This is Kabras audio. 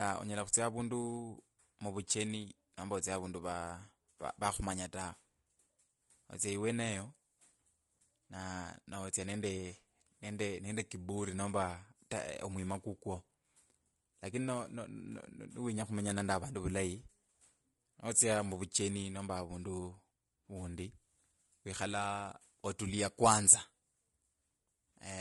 aa onyela khutsya avundu muvucheni nomba otsye avundu aa va.-vakhumanya tawe. Notsya iweneyo na notsya nende kiburi nomba omwima kukwo. Lakini no- no- no- nimwinya khumenya nende avandu vulayi. notsya muvucheni nomba avundu undi wikhala otulia kwanza